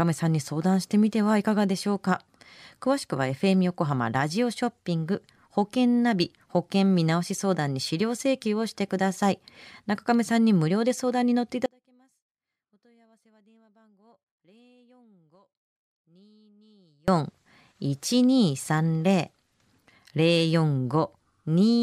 亀さんに相談してみてはいかがでしょうか。詳しくは FM 横浜ラジオショッピング保険ナビ保険見直し相談に資料請求をしてください。中亀さんに無料で相談に乗っていた045-224-1230